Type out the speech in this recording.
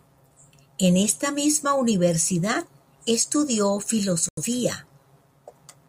En esta misma universidad estudió Filosofía.